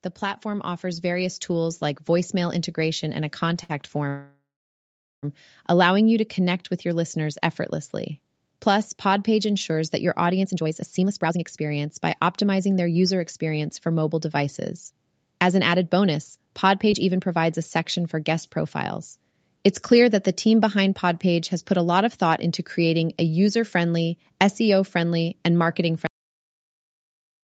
The platform offers various tools like voicemail integration and a contact form, allowing you to connect with your listeners effortlessly. Plus, Podpage ensures that your audience enjoys a seamless browsing experience by optimizing their user experience for mobile devices. As an added bonus, Podpage even provides a section for guest profiles. It's clear that the team behind Podpage has put a lot of thought into creating a user friendly, SEO friendly, and marketing friendly